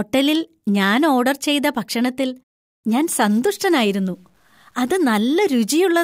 ഹോട്ടലിൽ ഞാൻ ഓർഡർ ചെയ്ത ഭക്ഷണത്തിൽ ഞാൻ സന്തുഷ്ടനായിരുന്നു. അത് നല്ല രുചിയുള്ളതായിരുന്നു.